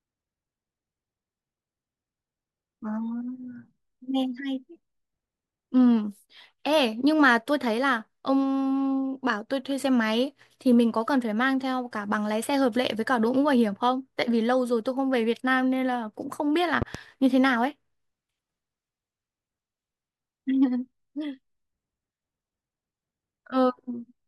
à, Nghe hay Ừ. Ê, nhưng mà tôi thấy là ông bảo tôi thuê xe máy thì mình có cần phải mang theo cả bằng lái xe hợp lệ với cả đội mũ bảo hiểm không? Tại vì lâu rồi tôi không về Việt Nam nên là cũng không biết là như thế nào ấy. Ừ.